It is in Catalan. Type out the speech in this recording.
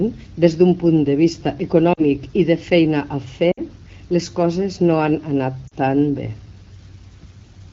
des d'un punt de vista econòmic i de feina a fer, les coses no han anat tan bé.